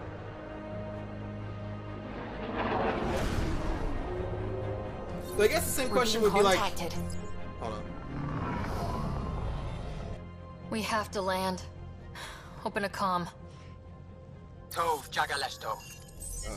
So I guess the same We're question would contacted. be like. Hold on. We have to land. Open a comm. Tove Jagalesto.